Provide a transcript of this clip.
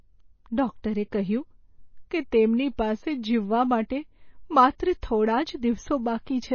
ડૉક્ટરે કહ્યું કે તેમની પાસે જીવવા માટે માત્ર થોડા જ દિવસો બાકી છે.